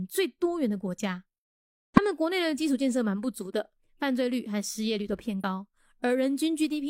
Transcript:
最多元的国家。他们国内的基础建设蛮不足的，犯罪率和失业率都偏高。而人均 GDP